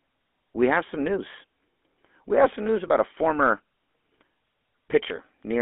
we have some news. We have some news about a former pitcher near